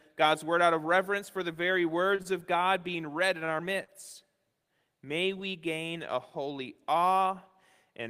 God's word out of reverence for the very words of God being read in our midst. May we gain a holy awe and